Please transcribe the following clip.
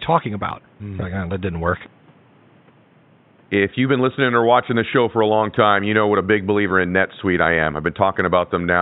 talking about? Mm-hmm. Like, oh, that didn't work. If you've been listening or watching the show for a long time, you know what a big believer in NetSuite I am. I've been talking about them now